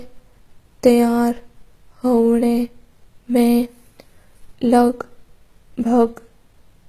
टायर होवणा मा लगभग